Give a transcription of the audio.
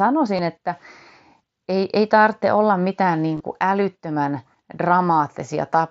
sanoisin, että ei, ei tarvitse olla mitään niin kuin älyttömän – dramaattisia